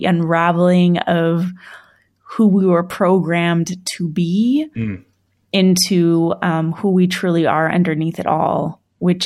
unraveling of who we were programmed to be mm. into um, who we truly are underneath it all which